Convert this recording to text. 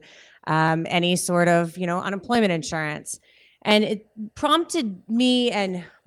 um, any sort of you know unemployment insurance. And it prompted me and